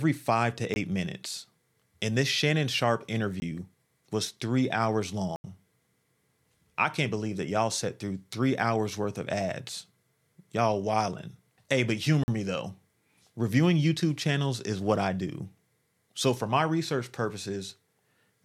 five to eight minutes. And this Shannon Sharpe interview was three hours long. I can't believe that y'all set through three hours worth of ads. Y'all wildin'. Hey, but humor me though reviewing YouTube channels is what I do. So, for my research purposes,